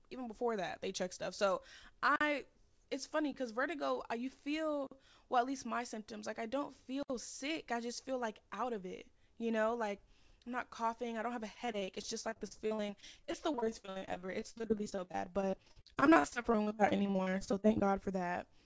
even before that, they checked stuff. So, I it's funny cuz vertigo, uh, you feel well at least my symptoms, like I don't feel sick. I just feel like out of it, you know? Like I'm not coughing. I don't have a headache. It's just like this feeling. It's the worst feeling ever. It's literally so bad, but I'm not suffering with that anymore. So, thank God for that.